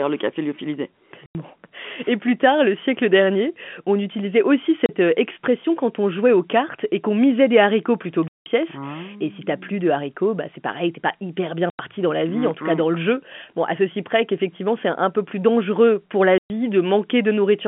le café lyophilisé. Tellement. Et plus tard, le siècle dernier, on utilisait aussi cette euh, expression quand on jouait aux cartes et qu'on misait des haricots plutôt que pièces. Et si t'as plus de haricots, bah c'est pareil, t'es pas hyper bien parti dans la vie, mm, en tout cas mm. dans le jeu. Bon, à ceci près qu'effectivement, c'est un peu plus dangereux pour la vie de manquer de nourriture